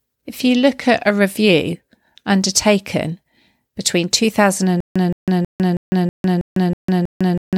If you look at a review undertaken between 2009